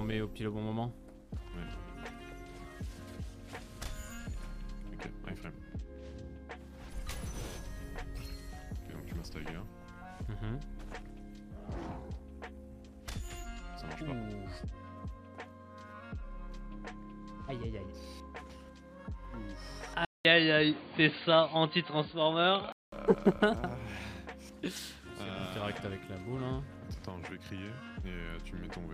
au pile au bon moment Ouais. Ok, iframe. Ok, donc tu mhm. Ça pas. Aïe aïe aïe. Aïe aïe aïe, ça, anti-transformer euh, direct avec la boule. Hein. Attends, je vais crier et euh, tu me mets